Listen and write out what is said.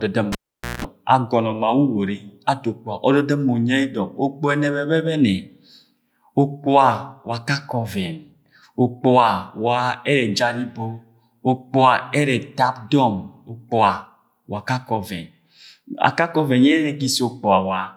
ọdọdɉm idọm agọnọ ma wuwori ọdọdɉm mu unyiẹ idọm okpuga ẹnẹp ẹbẹbẹnẹ okpuga wa akakẹ ọvẹn, okpuga wa ẹrẹ ejara ibo, okpuga ẹrẹ ẹtab dọng, okpuga wa akakẹ ọvẹn, akakẹ ọvẹn yẹ ere ga issẹ okpuga wa,